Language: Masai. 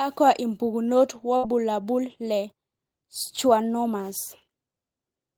Kakwa impukunot wobulabul le schwannomas?